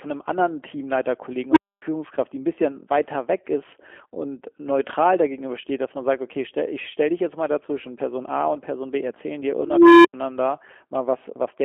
von einem anderen Teamleiterkollegen Führungskraft, die ein bisschen weiter weg ist und neutral dagegen steht, dass man sagt, okay, stell, ich stelle dich jetzt mal dazwischen, Person A und Person B erzählen dir voneinander mal was, was